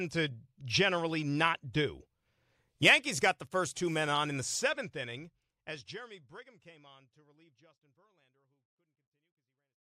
to generally not do. Yankees got the first two men on in the seventh inning as Jeremy Brigham came on to relieve Justin Verlander, who couldn't continue because he ran his